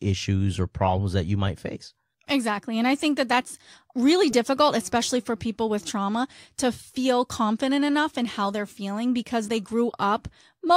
issues or problems that you might face. Exactly. And I think that that's really difficult, especially for people with trauma, to feel confident enough in how they're feeling because they grew up